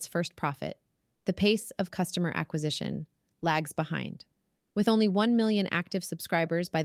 first profit, the pace of customer acquisition lags behind. With only 1 million active subscribers by